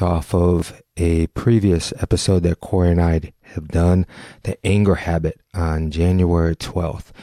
off of a previous episode that Corey and I have done, The Anger Habit, on January 12th.